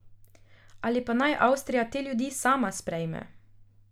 Ali pa naj Avstrija te ljudi sama sprejme.